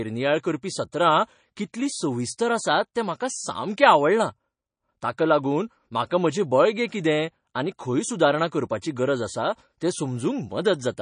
फेरनियाळ करपी सत्रां कितलीं सविस्तर आसात तें म्हाका सामकें आवडलां, ताका लागून म्हाका म्हजें बळगें कितें आनी खंय सुदारणा करपाची गरज आसा तें समजूंक मदत जाता.